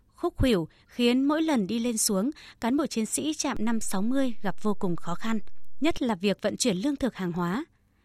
khúc khuỷu khiến mỗi lần đi lên xuống, cán bộ chiến sĩ trạm 560 gặp vô cùng khó khăn, nhất là việc vận chuyển lương thực hàng hóa.